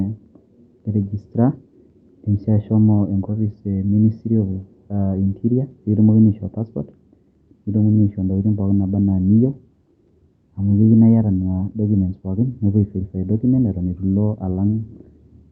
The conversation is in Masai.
registrar ,idim sii ashomo enkopis e ]ministry of interior pee kitumokini aishoo passport ,nikitumokini aishoo intokitin pookin naaba anaa iniyieu, amu keyieu naa iyata nena documents pookin, nepuo ai verify documents eton eitu ilo alang'